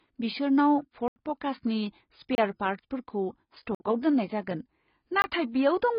बिसोरनाव फ'र्ड फ'कासनि स्पेयार पार्टफोरखौ स्ट'कआव दोननाय जागोन, नाथाय बेयाव